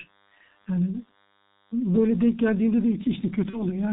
Yani böyle denk geldiğinde de işte kötü oluyor. Yani